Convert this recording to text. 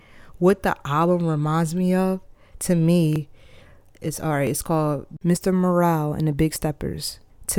what the album reminds me of, to me, it's all right. It's called Mr. Morale and the Big Steppers. To